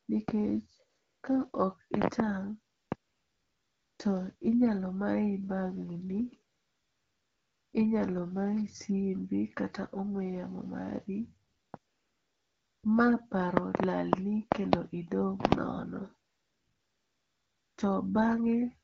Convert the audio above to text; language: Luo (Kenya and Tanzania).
nikech ka ok itang' to inyalo mayi bagni, inyalo mayi simbi kata ongwe yamo mari ma paro lalni kendo idong' nono. To bang'e